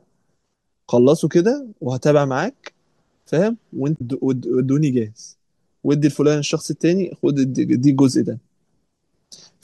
خلصه كده وهتابع معاك فاهم وانت ود- ود- ودوني جاهز وادي الفلان الشخص التاني خد ادي ادي الجزء ده